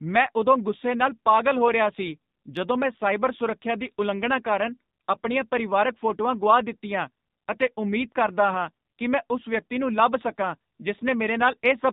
ਮੈਂ ਉਦੋਂ ਗੁੱਸੇ ਨਾਲ ਪਾਗ਼ਲ ਹੋ ਰਿਹਾ ਸੀ ਜਦੋਂ ਮੈਂ ਸਾਈਬਰ ਸੁਰੱਖਿਆ ਦੀ ਉਲੰਘਣਾ ਕਾਰਨ ਆਪਣੀਆਂ ਪਰਿਵਾਰਕ ਫੋਟੋਆਂ ਗੁਆ ਦਿੱਤੀਆਂ ਅਤੇ ਉਮੀਦ ਕਰਦਾ ਹਾਂ ਕਿ ਮੈਂ ਉਸ ਵਿਅਕਤੀ ਨੂੰ ਲੱਭ ਸਕਾਂ ਜਿਸ ਨੇ ਮੇਰੇ ਨਾਲ ਇਹ ਸਭ